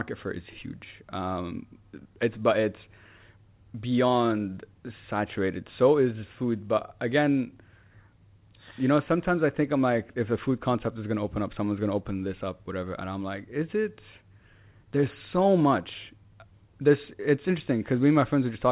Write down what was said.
market for it is huge um, it's but it's beyond saturated. So is food, but again, you know, sometimes I think I'm like, if a food concept is going to open up, someone's going to open this up, whatever. And I'm like, is it? There's so much. There's. It's interesting because me and my friends were just talking